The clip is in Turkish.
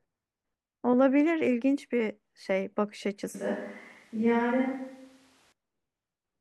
Olabilir ilginç bir şey bakış açısı. Yani